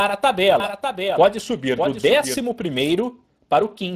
a tabela. Pode subir do 11 para o quinto